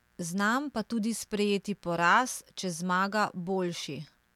Znam pa tudi sprejeti poraz, če zmaga boljši.